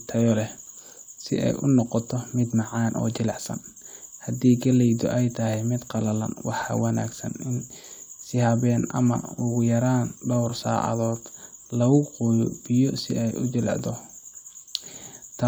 tayo leh, si ay u noqoto mid macaan oo jilicsan. Haddii galleydu ay tahay mid qalalan, waxaa wanaagsan in habeen ama ugu yaraan dhowr saacadood lagu qooyo biyo si ay u jilicdo,